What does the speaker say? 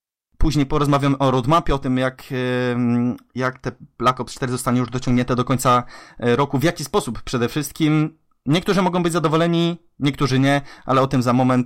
Później porozmawiam o roadmapie, o tym jak, jak te Black Ops 4 zostanie już dociągnięte do końca e, roku, w jaki sposób przede wszystkim. Niektórzy mogą być zadowoleni, niektórzy nie, ale o tym za moment.